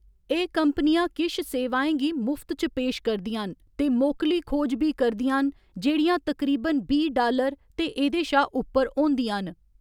एह्‌‌ कंपनियाँ किश सेवाएं गी मुफ्त च पेश करदियां न ते मोकली खोज बी करदियां न जेह्‌‌ड़ियां तकरीबन बीह्‌ डालर ते एह्‌दे शा उप्पर होंदियां न।